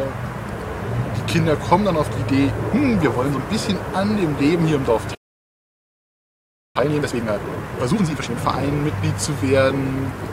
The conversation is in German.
Die Kinder kommen dann auf die Idee, hm, wir wollen so ein bisschen an dem Leben hier im Dorf teilnehmen, deswegen äh, versuchen sie in verschiedenen Vereinen Mitglied zu werden.